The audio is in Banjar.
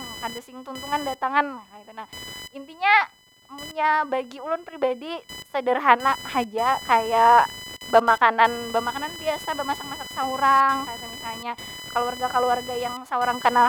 Kada sing tuntungan datangan nah, kaytu nah. Intinya amunnya bagi ulun pribadi, sederhana haja kaya bemakanan. Bemakanan biasa, bemasak- masak saurang kaytu misalnya. Kaluarga- kaluarga yang saurang kenal